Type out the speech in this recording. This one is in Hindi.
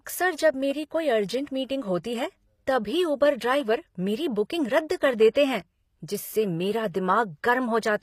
अक्सर जब मेरी कोई अर्जेंट मीटिंग होती है तभी उबर ड्राइवर मेरी बुकिंग रद्द कर देते हैं जिससे मेरा दिमाग गर्म हो जाता